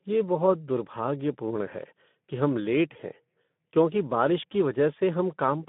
यह बहुत दुर्भाग्यपूर्ण है कि हम लेट हैं क्योंकि बारिश की वजह से हम काम